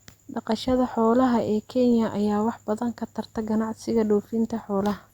Dhaqashada xoolaha ee Kenya ayaa wax badan ka tarta ganacsiga dhoofinta xoolaha.